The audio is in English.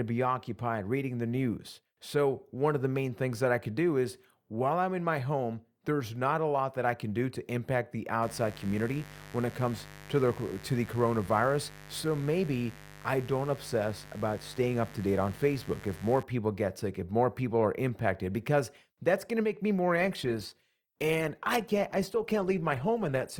to be occupied reading the news. So, one of the main things that I could do is while I'm in my home, there's not a lot that I can do to impact the outside community when it comes to the to the coronavirus. So maybe I don't obsess about staying up to date on Facebook. If more people get sick, if more people are impacted because that's going to make me more anxious and I can't I still can't leave my home in that